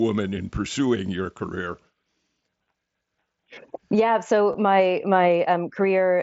woman in pursuing your career. Yeah, so my my um, career